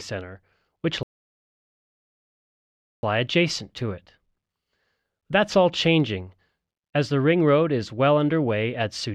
Center, which lie adjacent to it. That's all changing. As the ring road is well underway at